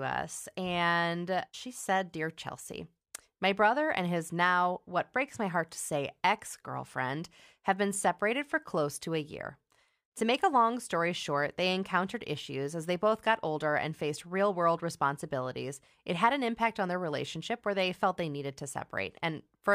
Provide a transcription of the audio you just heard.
us and she said, Dear Chelsea, my brother and his now, what breaks my heart to say, ex girlfriend have been separated for close to a year. To make a long story short, they encountered issues as they both got older and faced real world responsibilities. It had an impact on their relationship where they felt they needed to separate. And for